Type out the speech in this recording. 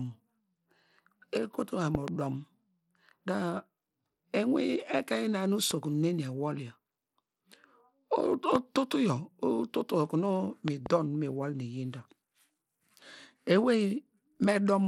ekotu ma mu udom dor iwin ekein na usokun nu eni ewol yor, ututu yor ututu okunu nu donw nu mi wol miyin dor ewey nu domo,